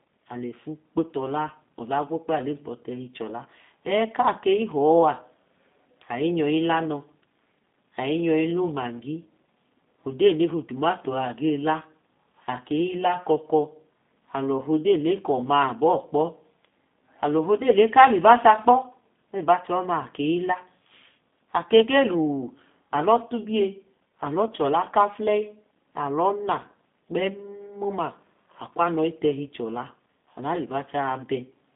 Alẹfu kpo tọla lọla gwo kpem alemkpo tẹhi chola, ẹka ke họ a, ayi nyọ ilumagi, odeyi nehu tumato a age la, akọk alọ họdeyi lekọma abọ kpọ, alọ hodeyi le kalubacha kpọ alubasa ọma ake ila, ake lu, alọ tubiye, alọ chọla kafulẹyi alọ na kpem ọma akwanọ itehi chọla, alahubacha be